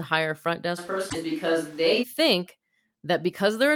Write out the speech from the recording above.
hire a front desk person because they think that because they're